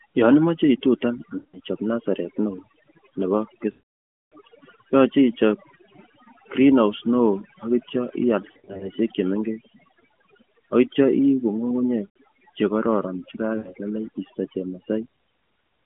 yon imoche itutan anan ichop nasaret neoo nebo yoche ichob grreenhouse neoo akitya ial seleleisyek chemengech akitya iibu ngungunyek chekororon chekakelelech kisto chemasai